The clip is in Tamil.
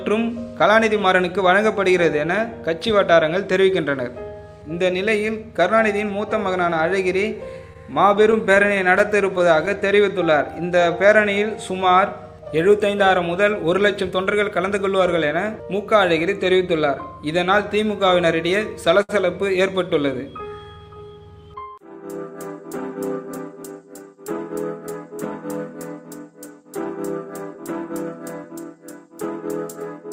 மற்றும் கலாநிதி மாறனுக்கு வழங்கப்படுகிறது என கட்சி வட்டாரங்கள் தெரிவிக்கின்றனர் இந்த நிலையில் கருணாநிதியின் மூத்த மகனான அழகிரி மாபெரும் பேரணியை நடத்த இருப்பதாக தெரிவித்துள்ளார் இந்த பேரணியில் சுமார் எழுபத்தைந்தாயிரம் முதல் ஒரு லட்சம் தொண்டர்கள் கலந்து கொள்வார்கள் என மு அழகிரி தெரிவித்துள்ளார் இதனால் திமுகவினரிடையே சலசலப்பு ஏற்பட்டுள்ளது